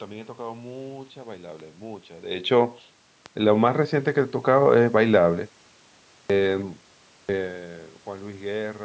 también he tocado muchas bailables, muchas. De hecho, lo más reciente que he tocado es bailable. Eh, eh, Juan Luis Guerra,